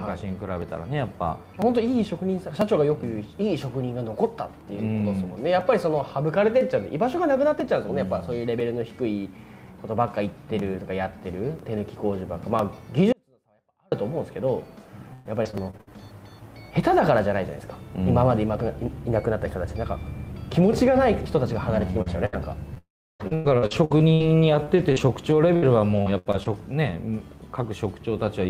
昔に比べたらねやっぱ本当いい職人さん社長がよく言ういい職人が残ったっていうことですもんね、うん、やっぱりその省かれてっちゃうんで居場所がなくなってっちゃうんですもんね、うん、やっぱそういうレベルの低いことばっか言ってるとかやってる手抜き工事ばっかまあ技ると思うんですけどやっぱりその下手だからじゃないじゃないですか、うん、今までいなくなった人たちなんか気持ちがない人たちが離れてきましたよねなんか。だから職人やってて職長レベルはもうやっぱ職ね各職長たちは